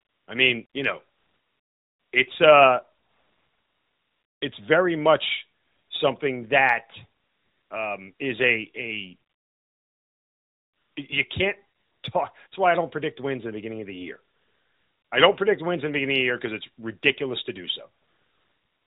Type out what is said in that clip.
I mean, you know, it's uh it's very much something that um is a a you can't talk that's why I don't predict wins in the beginning of the year. I don't predict wins in the beginning of the year because it's ridiculous to do so.